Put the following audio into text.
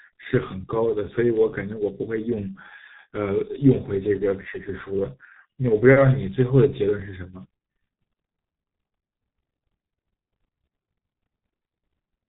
是很高的，所以我感觉我不会用，呃，用回这个纸质书的。那我不知道你最后的结论是什么。